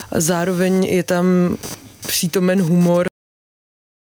Zároveň je tam přítomen humor,